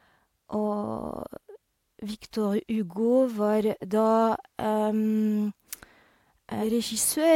Og Victor Hugo var da regissør,